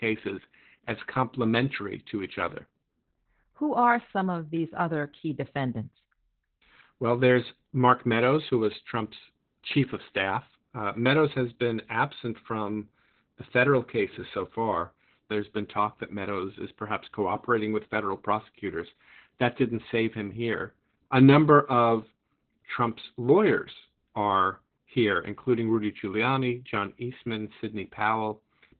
cases as complementary to each other. Who are some of these other key defendants? Well, there's Mark Meadows, who was Trump's chief of staff. Uh, Meadows has been absent from the federal cases so far, there's been talk that Meadows is perhaps cooperating with federal prosecutors. That didn't save him here. A number of Trump's lawyers are here, including Rudy Giuliani, John Eastman, Sidney Powell,